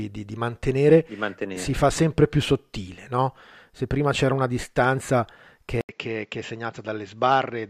di, di, mantenere, di, mantenere, si fa sempre più sottile. No? Se prima c'era una distanza che, che, che è segnata dalle sbarre